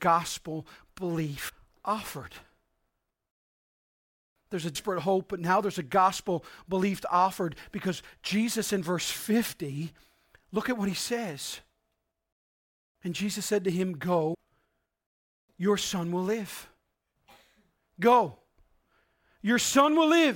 gospel belief offered. There's a desperate hope, but now there's a gospel belief offered because Jesus in verse 50, look at what he says. And Jesus said to him, Go your son will live. Go. Your son will live.